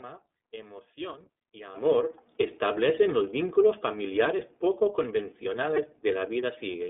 Drama, emoción y amor establecen los vínculos familiares poco convencionales de La Vida Sigue.